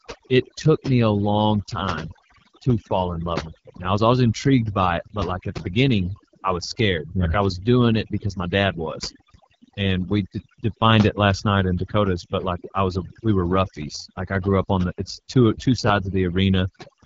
It took me a long time to fall in love with it. Now, I was always intrigued by it, but like at the beginning, I was scared. Yeah. Like I was doing it because my dad was. And we d- defined it last night in Dakotas, but like I was a, we were roughies. Like I grew up on the, it's two two sides of the arena